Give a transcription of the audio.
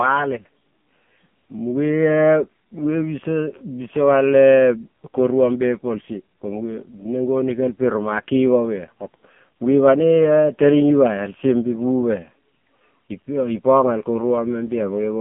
pale muge binso, binso gal-e koruambe poi se ko muge tineng gonukelpe rong manga kerave, muge banoi teneng ima-a el sembe buove-a, ipi ipang-a el korumbe be-a muge